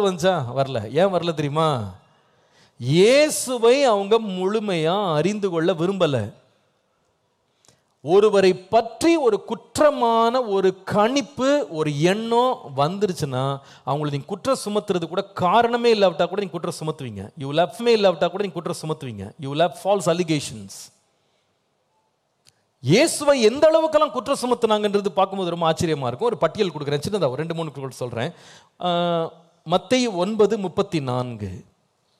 வந்துச்சா வரல ஏன் வரல தெரியுமா இயேசுவை அவங்க முழுமையாக அறிந்து கொள்ள விரும்பலை ஒருவரை பற்றி ஒரு குற்றமான ஒரு கணிப்பு ஒரு எண்ணம் வந்துருச்சுன்னா அவங்களை நீங்கள் குற்றம் சுமத்துறது கூட காரணமே இல்லாவிட்டால் கூட நீங்கள் குற்றம் சுமத்துவீங்க யூ லேவ் ஃபால்ஸ் அலிகேஷன்ஸ் இயேசுவை எந்த அளவுக்கெல்லாம் குற்றம் சுமத்துனாங்கன்றது பார்க்கும்போது ரொம்ப ஆச்சரியமாக இருக்கும் ஒரு பட்டியல் கொடுக்குறேன் சின்னதாக ரெண்டு மூணு சொல்கிறேன் மத்திய ஒன்பது முப்பத்தி நான்கு